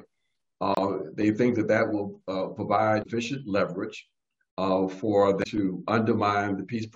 they think that that will provide sufficient leverage for to undermine the peace